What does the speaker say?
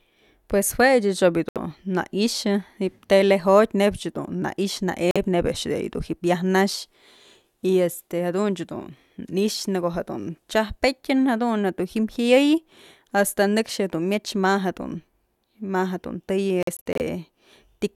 Pues juech ëch obyë dun na i'ixë ji'ib tele jotyë neybch dun na'a i'ixë na'a ebyë neyb a'ax da'a dun ji'ib yaj nax y jadunch jedun i'ixë në ko'o jedun chyajpetyën jadun jedun ji'i jayëy hasta nëkxë jedun myech ma jedun ma'a jedun tëyë ti'i